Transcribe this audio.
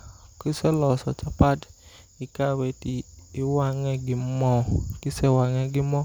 Kiseloso chapat ikawe to iwang'e gi mo